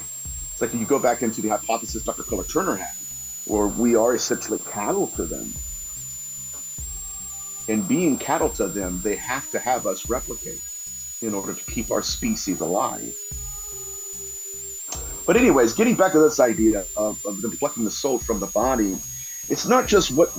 It's like you go back into the hypothesis Dr. Karla Turner had, where we are essentially cattle to them. And being cattle to them, they have to have us replicate in order to keep our species alive. But, anyways, getting back to this idea of, of them plucking the soul from the body, it's not just what